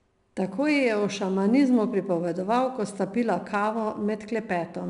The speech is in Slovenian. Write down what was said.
Tako ji je o šamanizmu pripovedoval, ko sta pila kavo, med klepetom.